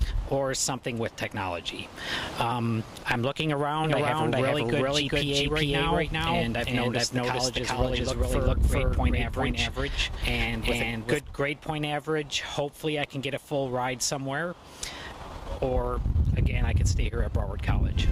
or something with technology. Um, I'm looking around. I have a really good GPA right now, and I've noticed the colleges really look for grade point average. And with a good grade point average, hopefully I can get a full ride somewhere, or again, I could stay here at Broward College.